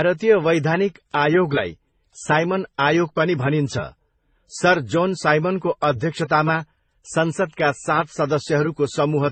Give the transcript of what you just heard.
भारतीय वैधानिक आयोगलाई साइमन आयोग पनि भनिन्छ, सर जोन साइमनको अध्यक्षतामा संसदका सात सदस्यहरूको समूह